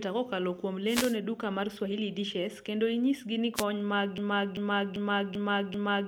kokalo kuom lendo ne duka mar swahili dishes kendo inyisgi ni kony mag